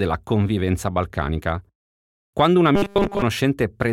della convivenza balcanica. Quando un amico o un conoscente prende